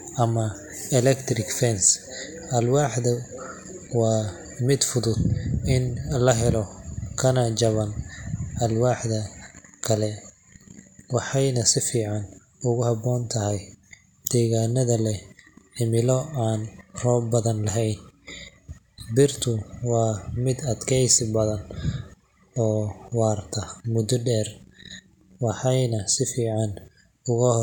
ama electric fence. Alwaaxdu waa mid fudud in la helo kana jaban walxaha kale, waxayna si fiican ugu habboon tahay deegaanada leh cimilo aan roob badan lahayn. Birtu waa mid adkaysi badan oo waarta muddo dheer, waxayna si fiican uga